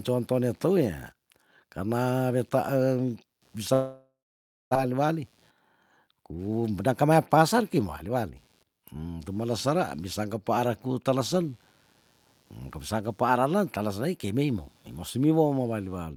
contoh ne teu ya karna wetaeng bulaan mewali wali ku medang kamaya pasar ki mewali wali tumele sera bisang kepaarku telesen kepesang kepaara len telas lei kei meimo mimo simiwo mewali wali